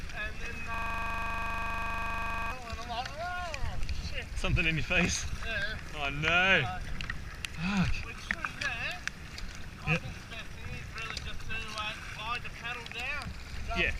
And then, something in your face? Yeah. Oh no. Fuck. I Yeah.